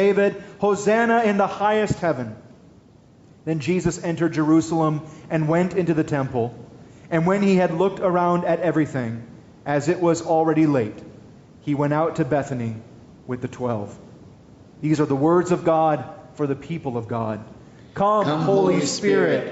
David. Hosanna in the highest heaven. Then Jesus entered Jerusalem and went into the temple. And when he had looked around at everything, as it was already late, he went out to Bethany with the twelve. These are the words of God for the people of God. Come, Come Holy, Spirit,